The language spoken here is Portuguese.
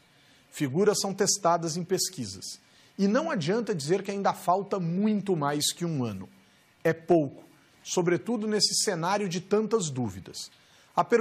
Figuras são testadas em pesquisas. E não adianta dizer que ainda falta muito mais que um ano. É pouco, sobretudo nesse cenário de tantas dúvidas. A